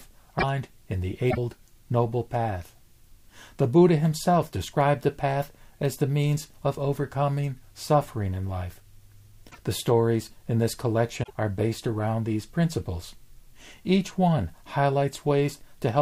outlined in the Eightfold Noble Path. The Buddha himself described the path as the means of overcoming suffering in life. The stories in this collection are based around these principles. Each one highlights ways to help